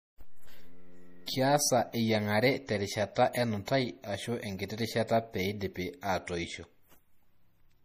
Kiasa eyiangare terishata enutai ashu enkiti rishata peidipi atoisho.